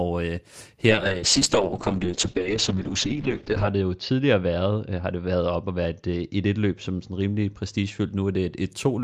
Og øh, her øh, sidste år kom det jo tilbage som et UCI-løb. Det har det jo tidligere været. Øh, har det været op at være et øh, et, et løb som sådan rimelig prestigefyldt. Nu er det et 1-2-løb.